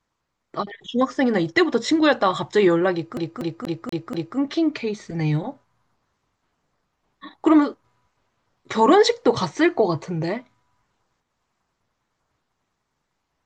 아니면 중학생이나 이때부터 친구였다가 갑자기 연락이 끊긴 케이스네요. 그러면 결혼식도 갔을 것 같은데?